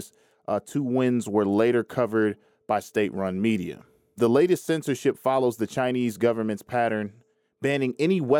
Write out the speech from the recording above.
uh, two wins were later covered by state run media. The latest censorship follows the Chinese government's pattern banning any